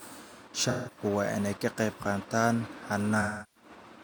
Shacabku waa in ay ka qaybqaataan hannaanka.